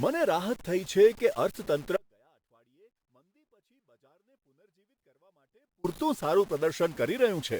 મને રાહત થઈ છે કે અર્થતંત્ર પૂરતું સારું પ્રદર્શન કરી રહ્યું છે.